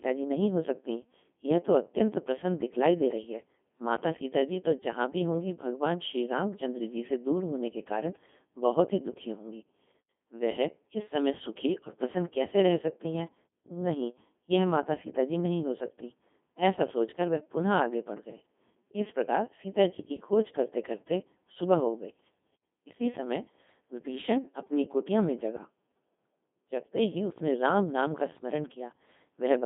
सीता जी नहीं हो सकती यह तो अत्यंत प्रसन्न दिखलाई दे रही है माता सीता जी तो जहाँ भी होंगी भगवान श्री रामचंद्र जी से दूर होने के कारण बहुत ही दुखी होंगी वह इस समय सुखी और प्रसन्न कैसे रह सकती हैं नहीं यह माता सीता जी नहीं हो सकती ऐसा सोचकर वह पुनः आगे बढ़ गए इस प्रकार सीता जी की खोज करते करते सुबह हो गई इसी समय विभीषण अपनी कुटिया में जगा जगते ही उसने राम नाम का स्मरण किया वह